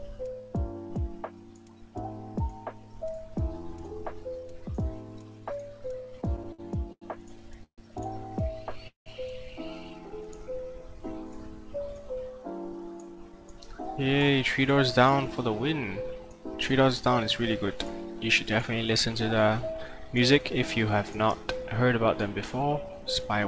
Yay, three doors down for the win. Three doors down is really good. You should definitely listen to the music if you have not heard about them before.